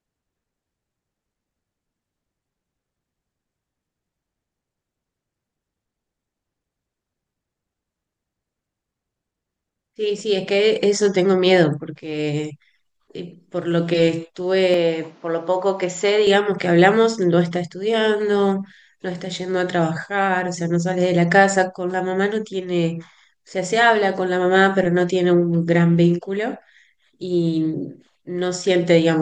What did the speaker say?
Sí, sí, es que eso tengo miedo porque... y por lo que estuve, por lo poco que sé, digamos, que hablamos, no está estudiando, no está yendo a trabajar, o sea, no sale de la casa, con la mamá no tiene, o sea, se habla con la mamá, pero no tiene un gran vínculo y no siente, digamos,